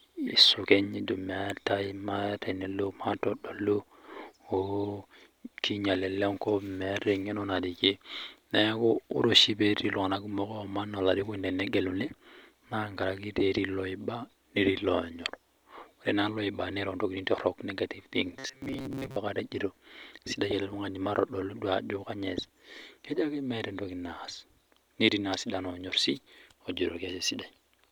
nesukeny netum naa etaim mee tenelo matedolu amu keinyal ale enkop, meeta engeno naretie, neaku ore oshi petii iltunganak kumok aaman olarikoni engeluni naa inkangitie etii loiba, netii loonyorr, ore naa loiba neiro intokitin torrok negative thins mepo aikata ejo sidai ale tungani matedolu doi ajo ,kejo ake meeta entoki neas, neti sii sidano onyorr sii ejoto ketii sidai.